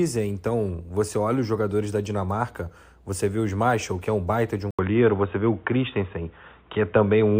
Então, você olha os jogadores da Dinamarca, você vê o Schmeichel, que é um baita de um goleiro, você vê o Christensen, que é também um